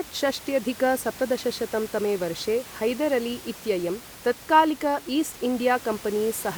षट्षष्ट्यधिक सप्तदशशतं तमे वर्षे हैदर् अली इत्ययं तत्कालिक ईस्ट् इण्डिया कम्पनी